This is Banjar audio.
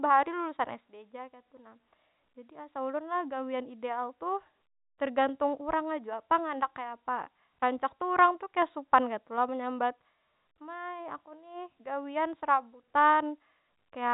bahari lulusan sd ja kaytu nah. Jadi asa ulun lah gawian ideal tu, tergantung urangnya jua pang handak kaya apa? Rancak tu urang tu kaya supan kaytu lo menyambat, ma ai aku nih gawian serabutan, kaya